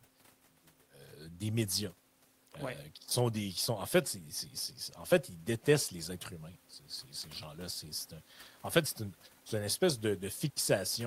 euh, des, médias. qui sont des qui sont en fait c'est, en fait ils détestent les êtres humains ces gens là c'est en fait c'est une, espèce de, fixation